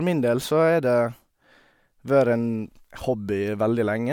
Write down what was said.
min del så er det vør en hobby veldig lenge.